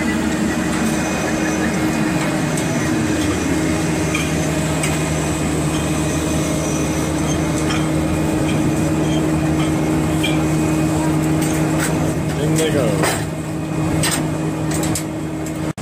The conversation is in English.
they go.